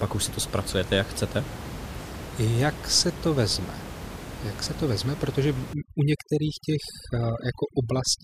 pak už si to zpracujete, jak chcete? Jak se to vezme? Jak se to vezme? Protože u některých těch jako oblastí